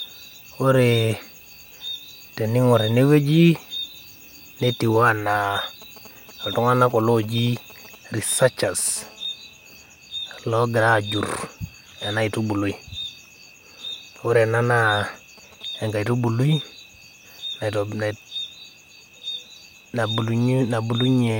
teningor eneweji netiu enaa iltunganak kulo oji researchers loogira ajuru ena aitubului. ore ena naa enkaitubuli nabulunyie